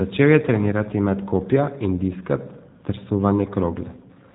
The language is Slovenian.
Začel je trenirati met kopja in diska ter suvanje krogle.